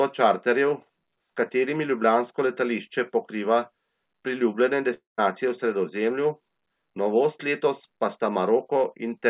čarterjev, s katerimi ljubljansko letališče pokriva priljubljene destinacije v Sredozemlju, novost letos pa sta Maroko in